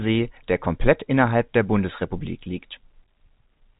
See, der komplett innerhalb der Bundesrepublik liegt.